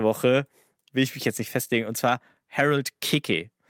Woche, will ich mich jetzt nicht festlegen, und zwar Harold Kicke.